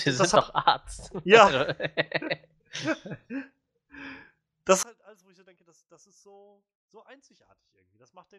Sie sind doch Arzt. Ja. Also das ist halt alles, wo ich so denke, das, das ist so, so einzigartig irgendwie. Das macht